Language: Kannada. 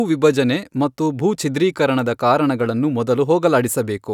ಭೂವಿಭಜನೆ ಮತ್ತು ಭೂಛಿದ್ರೀಕರಣದ ಕಾರಣಗಳನ್ನು ಮೊದಲು ಹೋಗಲಾಡಿಸಬೇಕು.